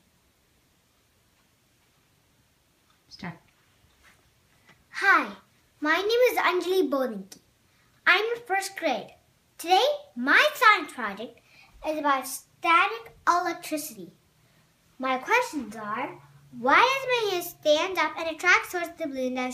Start. Hi, my name is Anjali Bolinki. I'm in first grade. Today, my science project is about static electricity. My questions are, why does my hair stand up and attract towards the balloon that I